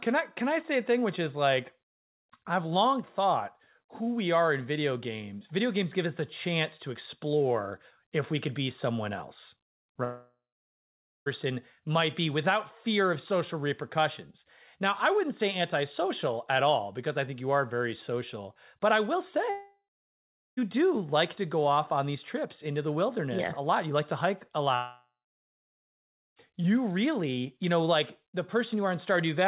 Can I can I say a thing which is like I've long thought who we are in video games. Video games give us the chance to explore if we could be someone else, person might be without fear of social repercussions. Now, I wouldn't say antisocial at all because I think you are very social, but I will say do like to go off on these trips into the wilderness yes. a lot. You like to hike a lot. you really, you know, like the person you are in Stardew